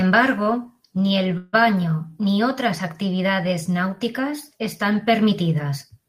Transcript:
embargo, ni el baño ni otras actividades náuticas están permitidas.